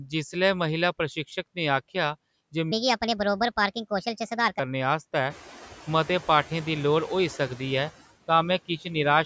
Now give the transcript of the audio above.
जिसलै महिला प्रशिक्षक ने आखेआ जे मिगी अपने बरोबर पार्किंग कौशल च सधार करने आस्तै मते पाठें दी लोड़ होई सकदी ऐ तां में किश निराश